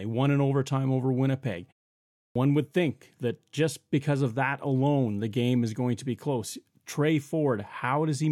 They won in overtime over Winnipeg. One would think that just because of that alone, the game is going to be close. Tre Ford, how does he